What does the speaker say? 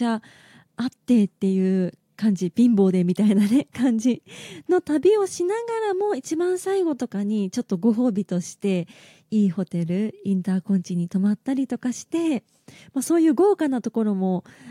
ゃあってっていう感じ貧乏でみたいなね感じの旅をしながらも一番最後とかにちょっとご褒美としていいホテルインターコンチに泊まったりとかして、まあ、そういう豪華なところも